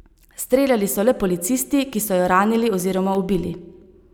Streljali so le policisti, ki so jo ranili oziroma ubili.